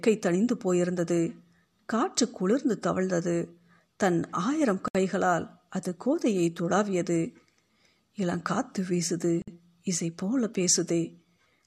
வெக்கை தணிந்து போயிருந்தது காற்று குளிர்ந்து தவழ்ந்தது தன் ஆயிரம் கைகளால் அது கோதையை துளாவியது இளங்காத்து வீசுது இசை போல பேசுதே